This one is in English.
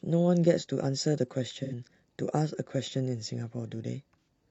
no one gets to answer the question to ask A question in Singapore do they